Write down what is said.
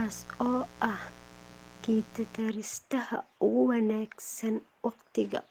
oo ah gitataristaha ugu wanagsan wakhtiga